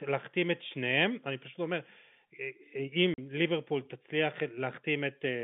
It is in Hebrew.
להחתים את שניהם, אני פשוט אומר, אם ליברפול תצליח להחתים את אה,